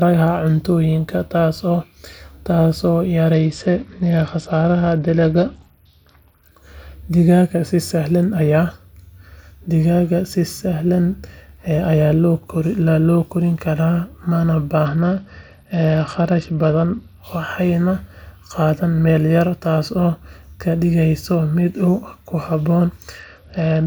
haraaga cuntooyinka taasoo yareyneysa khasaaraha dalagga digaagga si sahlan ayaa loo kori karaa mana baahna kharash badan waxayna qaataan meel yar taasoo ka dhigaysa mid ku habboon